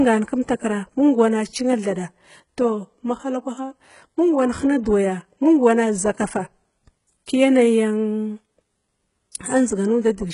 cinamtakira mung wana cinana thada tou mahalakwaha mung wan hina dewaya mung wana zakafa keyanayi adziganuda